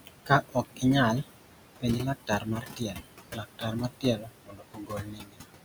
Ka ok inyal, penj laktar mar tielo (laktar mar tielo) mondo ogolnigi.